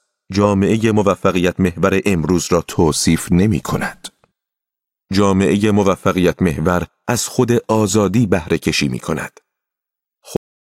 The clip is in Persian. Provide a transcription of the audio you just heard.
جامعه موفقیت محور امروز را توصیف نمی کند. جامعه موفقیت محور از خود آزادی بهره کشی می کند. خود